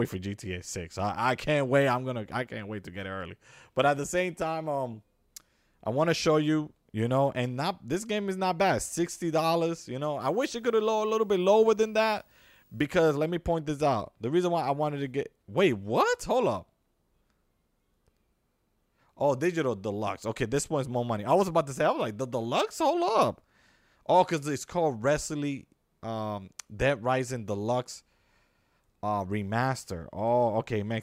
wait for GTA 6. I, I can't wait. I'm gonna I can't wait to get it early. But at the same time, um, I want to show you, you know, and not this game is not bad. Sixty dollars, you know. I wish it could have low a little bit lower than that because let me point this out. The reason why I wanted to get wait what? Hold up. Oh, digital deluxe. Okay, this one's more money. I was about to say, I was like, the deluxe? Hold up. Oh, because it's called Wrestling um, Dead Rising Deluxe uh, Remaster. Oh, okay, makes